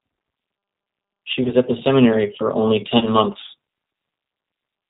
She at the seminary for only ten months.